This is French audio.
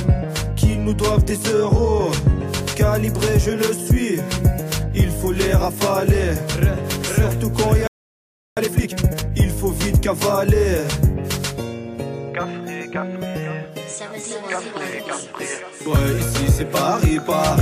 Qui nous doivent des euros calibré, je le suis. Il faut les rafaler. Surtout quand y a les flics, il faut vite cavaler. c'est Ouais, ici c'est Paris, Paris.